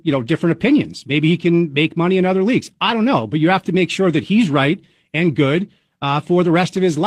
you know, different opinions. Maybe he can make money in other leagues. I don't know, but you have to make sure that he's right and good uh, for the rest of his